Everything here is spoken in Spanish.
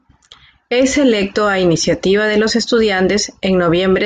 Es electo, a iniciativa de los estudiantes, en noviembre